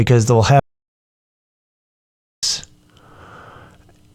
because they'll have snacks